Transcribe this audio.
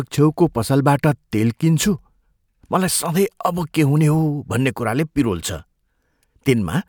सडकछेउको पसलबाट तेल किन्छु मलाई सधैँ अब के हुने हो भन्ने कुराले पिरोल्छ। तिनमा